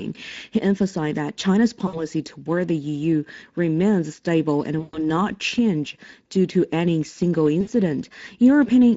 He emphasized that China's policy toward the EU remains stable and not change due to any single incident. In your opinion,